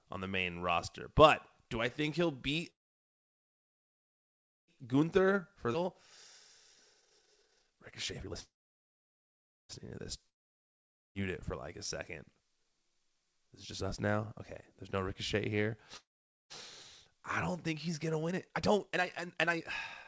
on the main roster. But do I think he'll beat Gunther for title? Ricochet, if you're listening to this, mute it for like a second. It's just us now. Okay, there's no Ricochet here. I don't think he's gonna win it. I don't, and I and and I.